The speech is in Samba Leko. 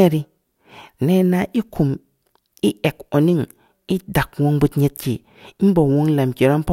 neh rii, nenaa ii kum, ii eg odning, ii dag wong beud nyedke, nabuw wong beud lamkeya, npauw